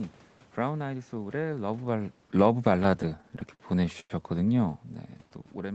브라운 아이드 소울의 러브, 발, 러브 발라드 이렇게 보내주셨거든요 네, 또